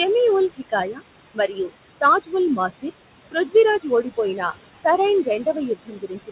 Jamie ul Hikaya మరియు తాజ్ ఉల్ మాసిర్ పృథ్వీరాజ్ ఓడిపోయిన తరైన్ రెండవ యుద్ధం గురించి మాత్రమే